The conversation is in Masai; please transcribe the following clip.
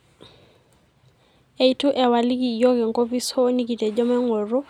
Eitu ewaliki iyiok enkopis hoo nikitejo maing'oru to orkilikuai le simu.